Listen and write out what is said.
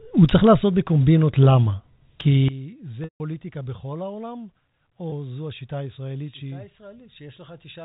הוא צריך לעשות בקומבינות למה? כי זה פוליטיקה בכל העולם, או זו השיטה הישראלית שהיא... שיטה ישראלית, שיש לך 19